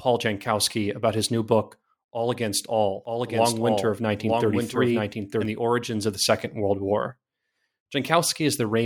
Paul Jankowski about his new book, All Against All The Long Winter of 1933 and the Origins of the Second World War. Jankowski is the Raymond